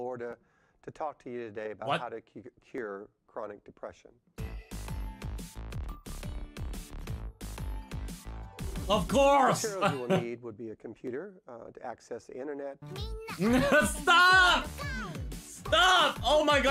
Florida, to talk to you today about what? how to cu cure chronic depression. Of course! The you will need would be a computer uh, to access the internet. Stop! Stop! Oh my god,